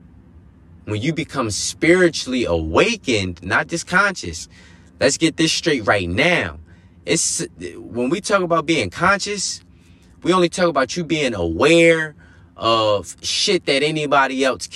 when you become spiritually awakened, not just conscious. Let's get this straight right now. It's when we talk about being conscious, we only talk about you being aware of shit that anybody else